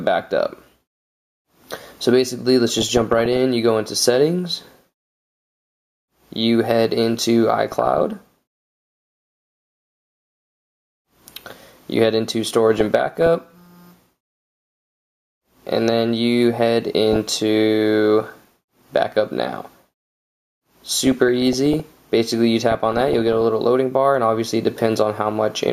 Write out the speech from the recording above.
backed up. So basically, let's just jump right in. You go into settings. You head into iCloud you head into storage and backup and then you head into backup now super easy basically you tap on that you'll get a little loading bar and obviously depends on how much